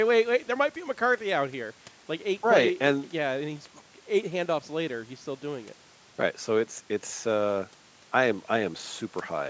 wait, wait. There might be McCarthy out here, like eight, right? Play, and yeah, and he's eight handoffs later, he's still doing it. Right. So it's it's uh I am I am super high